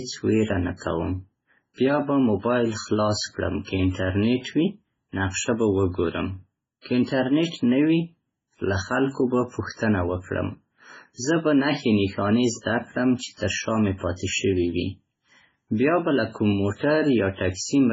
ویره نه کوم. بیا به موبایل خلاص کړم که انټرنټ وي، نقشه به وګورم. که انټرنټ نه وي، له خلکو به پوښتنه وکړم. زه به نښې نښانې زده کړم چې تر شا مې پاتې شوي وي. بیا به له کوم موټر یا ټکسي